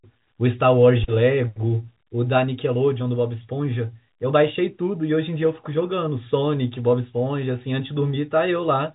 o Star Wars Lego, o da Nickelodeon, do Bob Esponja. Eu baixei tudo e hoje em dia eu fico jogando Sonic, Bob Esponja, assim, antes de dormir, tá eu lá,